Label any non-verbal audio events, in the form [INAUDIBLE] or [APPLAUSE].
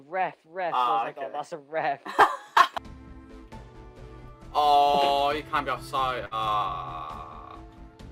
ref, ref. Oh, I was ah, like, oh, that's a ref. [LAUGHS] oh, you can't be offside. Uh...